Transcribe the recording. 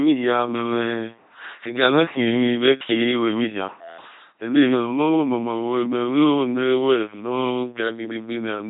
mehimeha memigani hemivoeki hemina amena obao mamawe evo humewe nogi gedigina